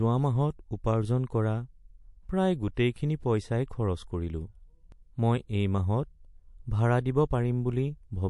যোৱা মাহত উপাৰ্জন কৰা প্ৰায় গোটেইখিনি পইচাই খৰচ কৰিলোঁ। মই এই মাহত ভাড়া দিব পাৰিম বুলি